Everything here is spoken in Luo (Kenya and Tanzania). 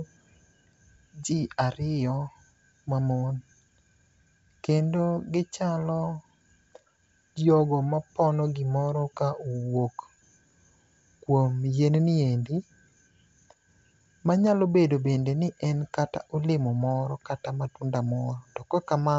ji ariyo mamon, kendo gichalo jogo mapono gimoro ka owuok kuom yien ni endi, manyalo bedo bende ni en olemo moro kata matunda moro. To kok kamano,